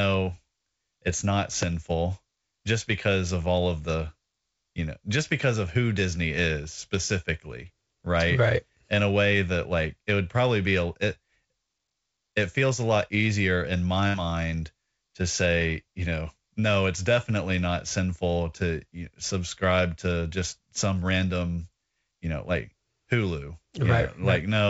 no, it's not sinful, just because of all of the, you know, just because of who Disney is specifically, right? Right. In a way that, like, it would probably be a it. It feels a lot easier in my mind to say, you know, no, it's definitely not sinful to subscribe to just some random, you know, like Hulu. Right, know? Like, right. no,